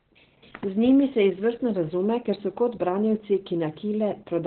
Z njimi se izvrstno razume, ker so kot branjevci, ki na kile